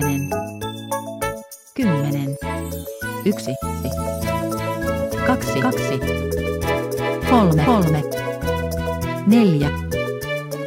kymmenen, kymmenen, yksi, kaksi, kolme, neljä,